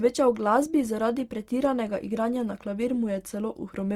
posvečal glasbi, zaradi pretiranega igranja na klavir mu je celo ohromel